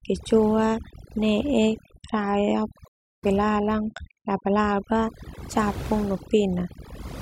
Kecoak neek rayap, belalang, laba-laba, capung, no pena.